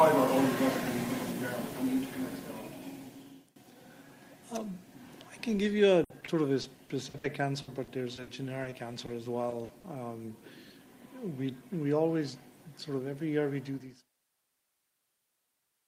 fiber only does um, I can give you a sort of a specific answer, but there's a generic answer as well. Um, we we always sort of every year we do these five-year projections what our growths